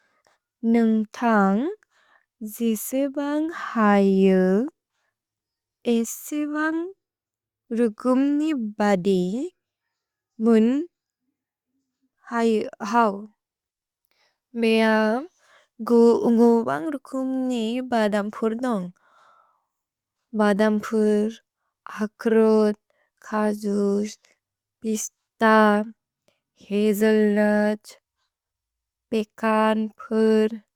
नेन्ग्थन्ग् जिसेबन्ग् हयु, एसेबन्ग् रुगुम्नि बदि, मुन् हौ। मेअम् गु उन्गु बन्ग् रुगुम्नि बदम्पुर् दोन्ग्। भदम्पुर्, अक्रोद्, खजुज्, पिस्त, हजेल्नुत्, पेकन्पुर्,